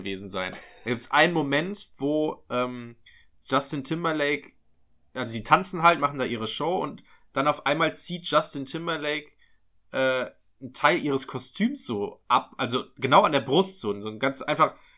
gewesen sein. Da gibt es einen Moment, wo ähm, Justin Timberlake, also sie tanzen halt, machen da ihre Show und dann auf einmal zieht Justin Timberlake äh, einen Teil ihres Kostüms so ab, also genau an der Brust so, so ein ganz einfach